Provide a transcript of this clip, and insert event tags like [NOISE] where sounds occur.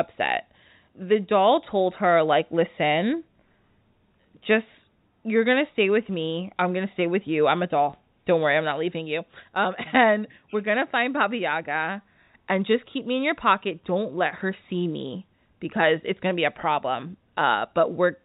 upset. The doll told her like, "Listen, just you're going to stay with me. I'm going to stay with you. I'm a doll. Don't worry, I'm not leaving you. Um, [LAUGHS] and we're going to find Baba Yaga and just keep me in your pocket. Don't let her see me because it's going to be a problem. Uh, but we're